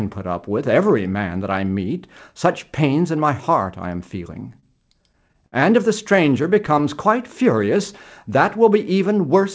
put up with every man that I meet, such pains in my heart I am feeling and if the stranger becomes quite furious, that will be even worse